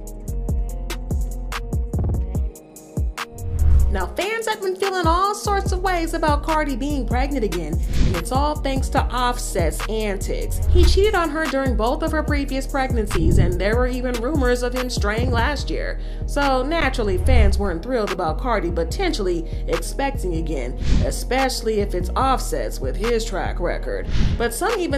Offset been feeling all sorts of ways about Cardi being pregnant again, and it's all thanks to Offset's antics. He cheated on her during both of her previous pregnancies, and there were even rumors of him straying last year. So naturally, fans weren't thrilled about Cardi potentially expecting again, especially if it's Offset's with his track record. But some even